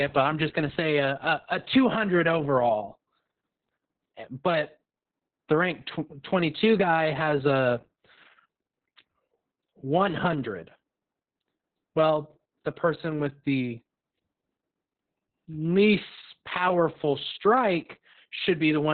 yet but i'm just going to say a, a, a 200 overall eh, but the rank tw- 22 guy has a 100. Well, the person with the least powerful strike should be the one